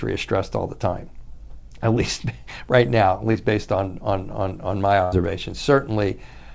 is stressed all the time, at least right now, at least based on, on, on, on my observations. Certainly,